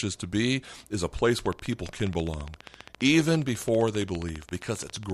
to be is a place where people can belong, even before they believe, because it's